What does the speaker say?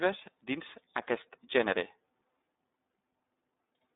vives dins aquest gènere.